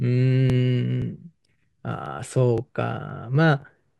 うーん。ああ、そうか。まあ、